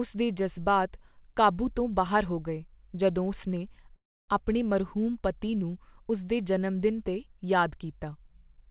ਉਸ ਦੇ ਜਜ਼ਬਾਤ ਕਾਬੂ ਤੋਂ ਬਾਹਰ ਹੋ ਗਏ ਜਦੋਂ ਉਸਨੇ ਆਪਣੇ ਮਰਹੂਮ ਪਤੀ ਨੂੰ ਉਸ ਦੇ ਜਨਮਦਿਨ 'ਤੇ ਯਾਦ ਕੀਤਾ।